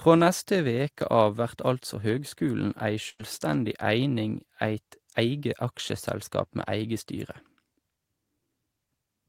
Frå neste veke av vert altså høgskulen ei sjølvstendig eining, eit eige aksjeselskap med eige styre.